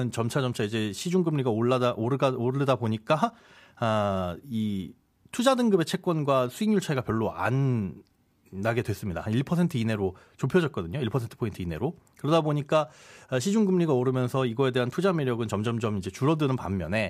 점차 점차 이제 시중 금리가 올라다 오르가 오르 그러다 보니까 아, 이 투자 등급의 채권과 수익률 차이가 별로 안 나게 됐습니다. 한 1% 이내로 좁혀졌거든요. 1%포인트 이내로. 그러다 보니까 아, 시중금리가 오르면서 이거에 대한 투자 매력은 점점점 이제 줄어드는 반면에